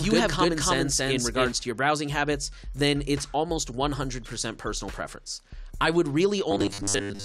you have good common sense in regards to your browsing habits, then it's almost 100% personal preference. I would really only consider the